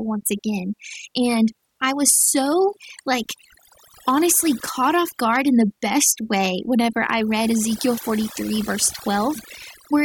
once again. And I was so like, honestly caught off guard in the best way whenever I read Ezekiel 43 verse 12 where